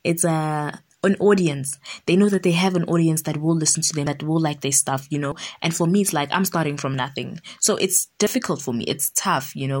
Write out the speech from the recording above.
It's a uh, an audience. They know that they have an audience that will listen to them, that will like their stuff, you know. And for me, it's like I'm starting from nothing, so it's difficult for me. It's tough, you know.